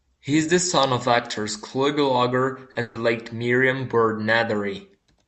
He is the son of actors Clu Gulager and the late Miriam Byrd Nethery.